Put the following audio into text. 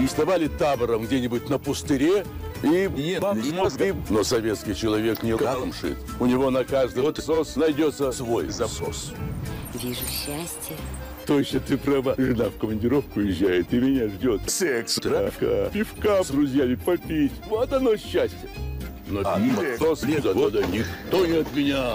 вставали табором где-нибудь на пустыре, и Нет, мозги. Но советский человек не ломшит. У него на каждый вот сос найдется свой засос. Вижу счастье. Точно ты права. Жена в командировку уезжает и меня ждет. Секс, травка, пивка с друзьями попить. Вот оно счастье. Но а мотоз года никто не отменял.